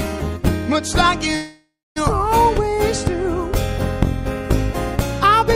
much like you.